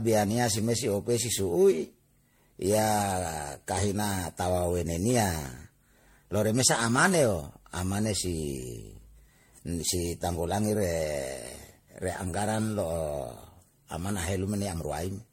bianiya si me si opesi ya kahina tawawene niya loremesa amane amane si si tanggulangi re re anggaran lo'o amanahelu me ni amruain,